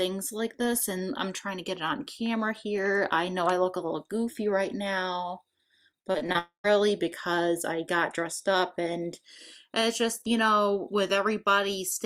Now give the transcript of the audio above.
things like this and I'm trying to get it on camera here. I know I look a little goofy right now but not really because I got dressed up and, and it's just, you know, with everybody